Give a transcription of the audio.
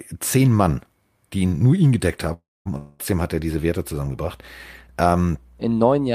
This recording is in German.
zehn Mann, die ihn, nur ihn gedeckt haben und trotzdem hat er diese Werte zusammengebracht. Ähm, in neun Jahren